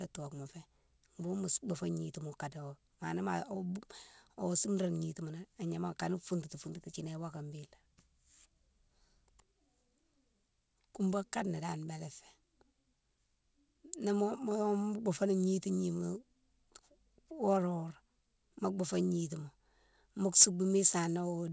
tocouma fé bounne mo boufo gnity mo kadaho ma na wo simrane gnity ma nan a gnama, akane fountoutou fountoutou kina wogane bélé. Ouba kade na dane bélé fé nimo ma boufo gnity gnima horé horé mo boufo gnityma, mo soubouni sana o